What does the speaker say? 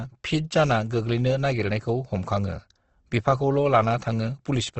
फिथ जाना गोग्लैनो नागिरनायखौ हमखाङो बिफाखौल लाना थाङो पुलिसफ्रा